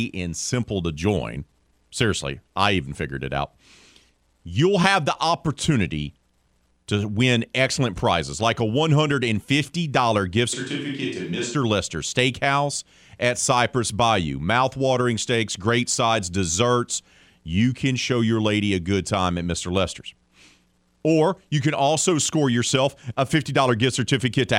and simple to join. Seriously, I even figured it out. You'll have the opportunity to win excellent prizes like a $150 gift certificate to Mr. Lester Steakhouse at Cypress Bayou. Mouth-watering steaks, great sides, desserts, you can show your lady a good time at Mr. Lester's. Or you can also score yourself a $50 gift certificate to